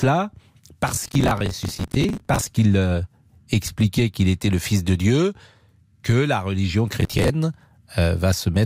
cela, parce qu'il a ressuscité, parce qu'il expliquait qu'il était le Fils de Dieu, que la religion chrétienne va se